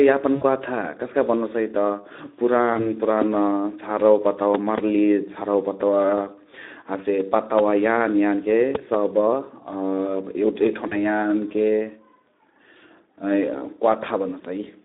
यापन क्वाथ कस्का बनोसै त पुरान पुरान झरवा पतवा मर्ली मर्ली झरवा पतवा हसे पतवा यान यानके सब अ एउटे ठौना यानके क्वाथा बनोसै ।